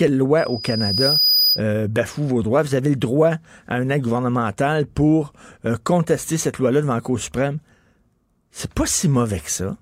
quelle loi au Canada euh, bafoue vos droits, vous avez le droit à un acte gouvernemental pour euh, contester cette loi-là devant la Cour suprême. C'est pas si mauvais que ça.